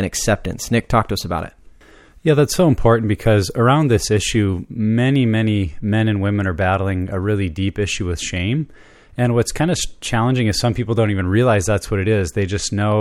and acceptance. Nick, talk to us about it. Yeah, that's so important because around this issue, many, many men and women are battling a really deep issue with shame. And what's kind of challenging is some people don't even realize that's what it is. They just know